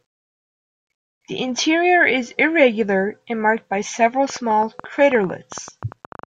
The interior is irregular and marked by several small craterlets.